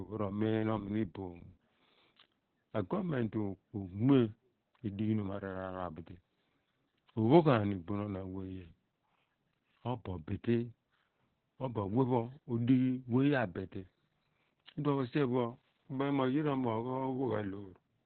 pho ro mie na ni iboom, a government okpe idighi nom araar pho abidi ophoogh ghani bunun awea obooh awea pho̱ odighi yea abidi iduoho sien pho obeen mo yita omoogh opogh a loor